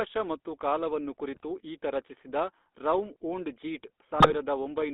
ಮತ್ತು ಕಾಲವನ್ನು ಕುರಿತು ಈತ ರಚಿಸಿದ ರೌಮ್ ಊಂಡ್ ಜೀಟ್ ಸಾವಿರದ ಒಂಬೈನೂರ